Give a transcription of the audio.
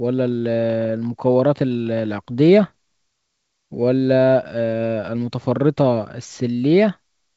ولا ال- المكورات ال- العقدية ولا آه، المتفرطة السلية